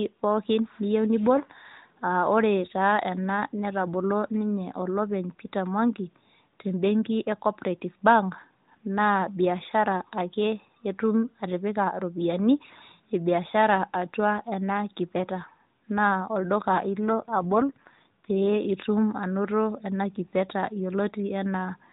pookin niyieu nibol. Aa ore taa ena netabolo olopeny peter mwangi , te benki e cooperative bank .Naa biashara ake etum atipika iropiyiani e biashara atua ena kipeta . Naa olduka ilo abol , pee itum anoto ena kipeta yioloti anaa